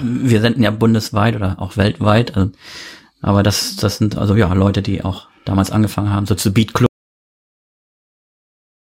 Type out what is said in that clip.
wir senden ja bundesweit oder auch weltweit. Also, aber das, das sind also ja Leute, die auch damals angefangen haben, so zu Beat-Club-Zeiten.